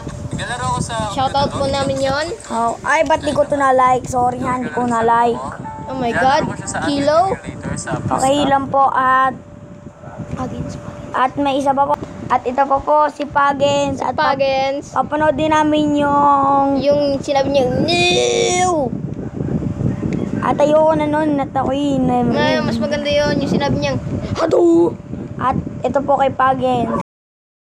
Naglalaro ko sa... Shoutout po namin yon. Oh, ay, ba't di ko to na-like? Sorry ha, hindi ko na-like. Oh my God. Kilo? Okay lang po at... Against at may isa pa po. At ito po po si Pagens. At pa- Pagens. papanood din namin yung... Yung sinabi niya, new! At ayoko na nun, natakoy. Na, Ngayon, mas maganda yun. Yung sinabi niya, Hado! At ito po kay Pagens.